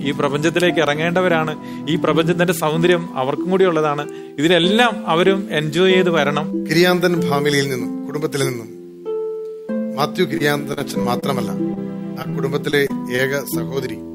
ഈ പ്രപഞ്ചത്തിലേക്ക് ഇറങ്ങേണ്ടവരാണ് ഈ പ്രപഞ്ചത്തിൻ്റെ സൗന്ദര്യം അവർക്കും കൂടി ഉള്ളതാണ് ഇതിലെല്ലാം അവരും എൻജോയ് ചെയ്ത് വരണം കിരിയാന്തൻ ഫാമിലിയിൽ നിന്നും കുടുംബത്തിൽ നിന്നും മാത്യു കിരിയാന്തൻ അച്ഛൻ മാത്രമല്ല ആ കുടുംബത്തിലെ ഏക സഹോദരി